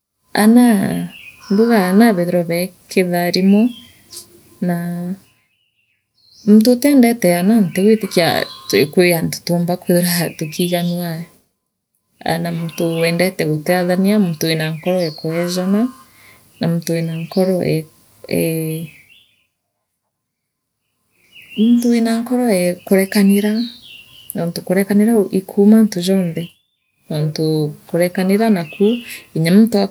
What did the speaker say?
aana mbuga aana bethaira beee kitharimo naa muntu utiendete aana ntigwitikio twi kwi antu tumba kwithirwa tukiiganua aa naa muntu wendete gutethania na muntu wira nkoro ee kunjara na muntu eena nkoro ee ee muntu wira nkoro ee karekanira antu kurekanira iiku manu jonthe noontu kurekanira nakuu inyakuu muntu